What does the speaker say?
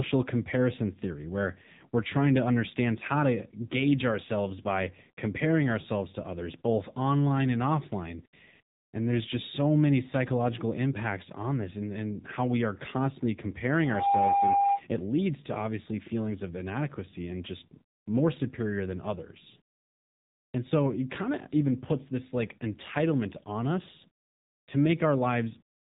comparison theory, where we're trying to understand how to gauge ourselves by comparing ourselves to others, both online and offline. And there's just so many psychological impacts on this and, and how we are constantly comparing ourselves. And it leads to obviously feelings of inadequacy and just more superior than others. And so it kind of even puts this like entitlement on us to make our lives,